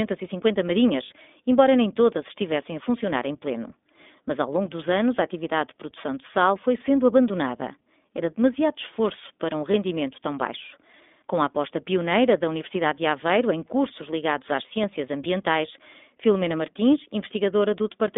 250 marinhas, embora nem todas estivessem a funcionar em pleno. Mas ao longo dos anos, a atividade de produção de sal foi sendo abandonada era demasiado esforço para um rendimento tão baixo. Com a aposta pioneira da Universidade de Aveiro em cursos ligados às ciências ambientais, Filomena Martins, investigadora do